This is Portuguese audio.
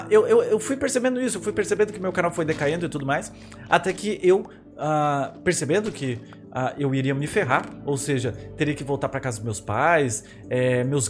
eu, eu, eu, fui percebendo isso, eu fui percebendo que meu canal foi decaindo e tudo mais, até que eu, ah, percebendo que ah, eu iria me ferrar, ou seja, teria que voltar para casa dos meus pais, é, meus